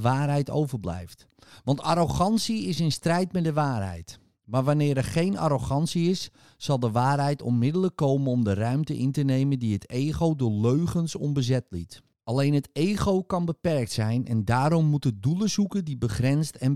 waarheid overblijft. Want arrogantie is in strijd met de waarheid. Maar wanneer er geen arrogantie is, zal de waarheid onmiddellijk komen om de ruimte in te nemen die het ego door leugens onbezet liet. Alleen het ego kan beperkt zijn en daarom moeten doelen zoeken die begrensd en